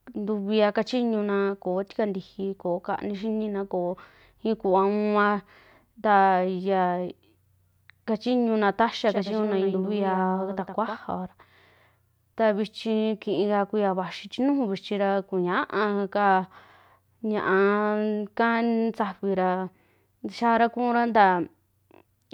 ntuvia kachiñuna koo tikantiji, koo kanii xinina, koo i'i kuva uunva, ta ya kachiñuna taxia kachinuna i'i ntuvi yaava ta kuaaja, ta vichi kiika kuiya vaxii chi nuju vichira kuñaaka ña'aaka saafvi ra xiara kuura taa